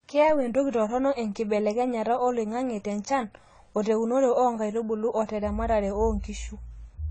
keyau entoki toronok enkibeleknyata oloingange te nchan,o teunore ooo nkaitubulu, oteramatare oo nkishu